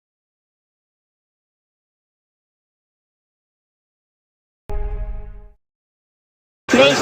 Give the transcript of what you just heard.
プレイス